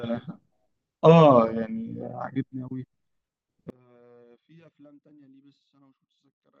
آه يعني عجبني أوي آه في أفلام تانية ليه بس أنا مش متذكرها